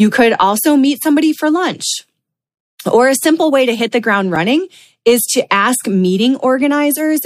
You could also meet somebody for lunch or a simple way to hit the ground running is to ask meeting organizers